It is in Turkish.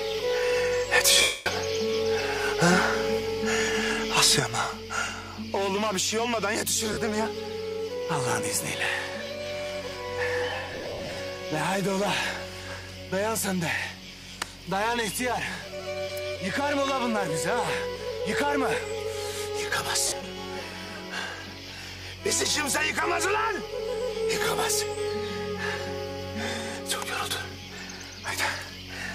Yetişiriz değil mi? Ha? Asya'ma. Oğluma bir şey olmadan yetişiriz değil mi ya? Allah'ın izniyle. Ve haydi ola. Dayan sen de. Dayan ihtiyar. Yıkar mı la bunlar bizi ha? Yıkar mı? Yıkamaz. Bizi kimse yıkamaz ulan? Yıkamaz. Çok yoruldum. Haydi.